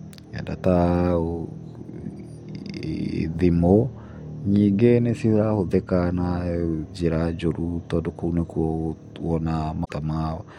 nenda ta thimũ, nyingĩ nĩ cirahũthĩka na njĩra njũru tondũ kũu nĩkuo wonaga ta